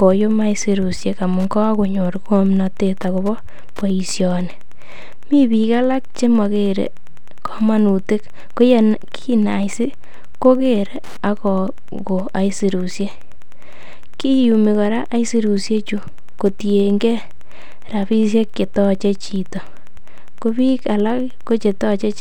koyum aisurushek amun kagonyor ng'omnatet agoobo boisiioni. Mi biik alak chemogere komonutik ko ye kinaisi kogere ak kogon aisurushek. Kiyumi kora aisurusheju kotienge rbaishek che toche chito. KO biik alak kotoche rabishek